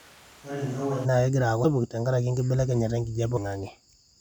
ore nkirowuaj naa kegira aaku sapuk tenkaraki enkibelekenyata enkijape oloingangi